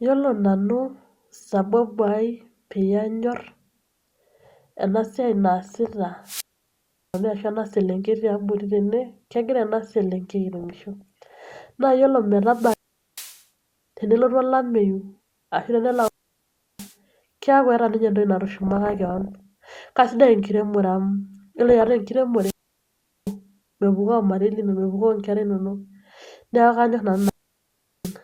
Iyiolo nanu sababu aai peyie anyor eena siai naasita arashu ena selenkei teene, kegira eena selenkei airemisho naa iyiolo metabaiki, tenelotu olameu, arashu tenelauni kiaku eeta ninye entoki natushumaka keon. Kasidai enkiremore amuu oore iata enkiremore, mekuu ormarei liino mepukuoo inkera inonok. Niaku kanyor nanu